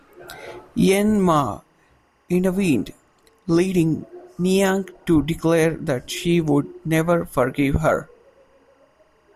Yen Mah intervened, leading Niang to declare that she would never forgive her.